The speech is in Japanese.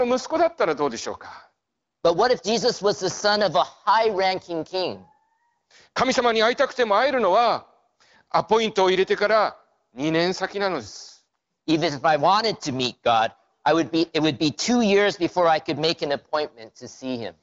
の息子だったらどうでしょうか But what if Jesus was the son of a high ranking king? 神様に会いたくても会えるのは、アポイントを入れてから2年先なのです。Even if I wanted to meet God, I would be, it would be two years before I could make an appointment to see Him.